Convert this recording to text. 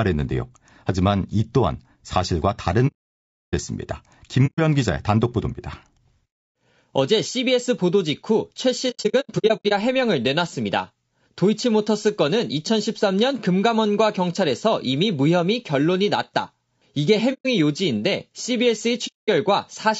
반발했는데요. 하지만 이 또한 사실과 다른 확인됐습니다. 김구현 기자의 단독 보도입니다. 어제 CBS 보도 직후 최 씨 측은 부랴부랴 해명을 내놨습니다. 도이치모터스 건은 2013년 금감원과 경찰에서 이미 무혐의 결론이 났다. 이게 해명의 요지인데 CBS의 취재 결과 사실과